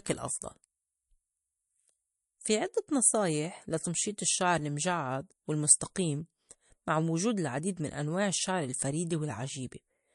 شكل أفضل. في عدّة نصايح لتمشيط الشّعر المجعّد والمُستقيم مع وجود العديد من أنواع الشّعر الفريدة والعجيبة